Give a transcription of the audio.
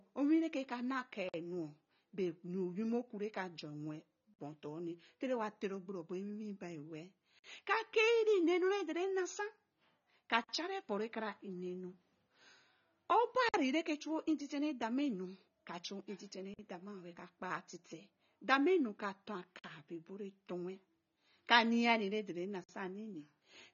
re ka na ak áá nu, yemi oku re ka jun wen ban ofor ni, wey awiwin ba weh ka kai re ba nu re ke dore nasa ka chori opor re ne nu obar, re ke chia ó in titen re dorma nu kaa chu ó ín titen re dama nu wer ka kpa tite tamonu ka ton ka be boro towen ka yeri re ke dore nasa mini